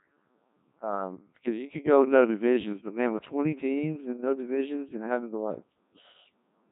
Um, because you could go no divisions, but man, with 20 teams and no divisions and having to like,